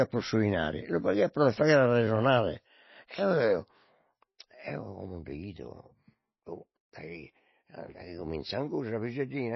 pro su 'inari, lu faghiat pro los fagher arrejonare, eo como nde 'ido bo ei da daghi cominzas gosi sa piseddina,